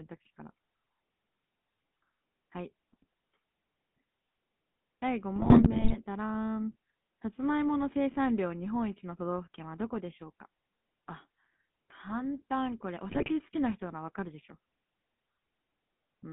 択肢から。はい。第5問目、だらーん。さつまいもの生産量日本一の都道府県はどこでしょうかあ、簡単。これ、お酒好きな人ならわかるでしょ。う